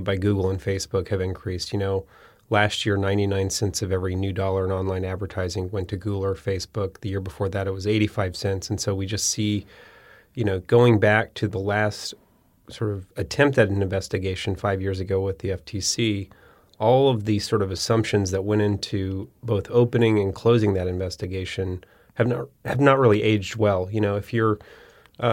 by Google and Facebook, have increased. You know, Last year, 99 cents of every new dollar in online advertising went to Google or Facebook. The year before that, it was 85 cents. And so we just see, you know, going back to the last sort of attempt at an investigation five years ago with the FTC, all of these sort of assumptions that went into both opening and closing that investigation have not have not really aged well. You know, if you're uh,